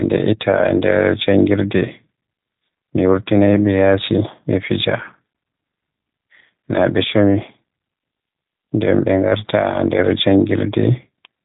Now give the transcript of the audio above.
deiita e nder janngirde, mi wurtinay ɓe yasi be fija, naa ɓe coomi. Nden be ngarta nder janngirde